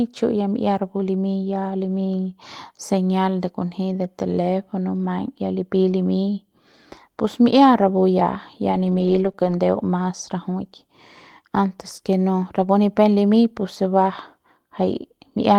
chu ya mi'ia rapu limiñ ya limiñ señal de kunji de teléfono maiñ ya ripi limiñ pus mi'ia ya rapu ya nimiñ lo ke ndeu mas rajuik antes ke no rapu ni pep limi pus se ba jai mi'ia